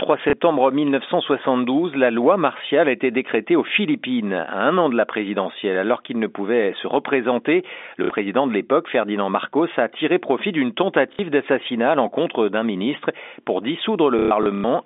septembre 1972, la loi martiale a été décrétée aux Philippines, à un an de la présidentielle. Alors qu'il ne pouvait se représenter, le président de l'époque, Ferdinand Marcos, a tiré profit d'une tentative d'assassinat à l'encontre d'un ministre pour dissoudre le Parlement,